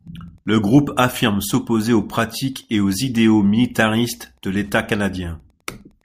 Le groupe affirme s'opposer aux pratiques et aux idéaux militaristes de l'État canadien.